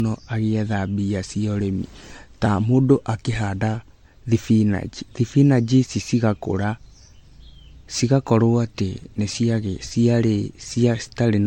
agĩetha mbia cia ũrĩmi, ta mũndũ akĩhanda thibinanji, thibinanji ici cigakũra, cigakorwo atĩ nĩ ciarĩ, citirĩ